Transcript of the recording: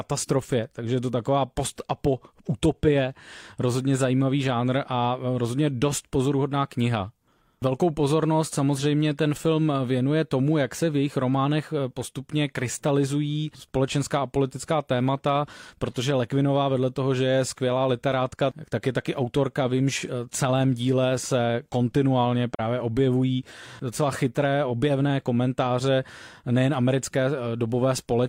katastrofě. Takže je to taková post-apo utopie rozhodně zajímavý žánr a rozhodně dost pozoruhodná kniha. Velkou pozornost samozřejmě ten film věnuje tomu, jak se v jejich románech postupně krystalizují společenská a politická témata, protože Lekvinová vedle toho, že je skvělá literátka, tak je taky autorka, jimž celém díle se kontinuálně právě objevují docela chytré, objevné komentáře nejen americké eh, dobové